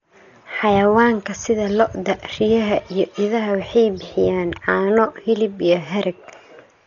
Xayawaanka sida lo'da, riyaha, iyo idaha waxay bixiyaan caano, hilib, iyo harag.